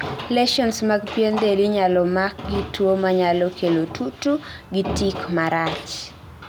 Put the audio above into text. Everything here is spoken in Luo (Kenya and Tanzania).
lesions mag pien del inyalo mak gi tuwo manyalo kelo tutu gi tik marach